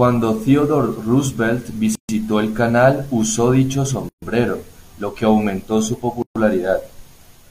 Cuando Theodore Roosevelt visitó el canal usó dicho sombrero, lo que aumentó su popularidad.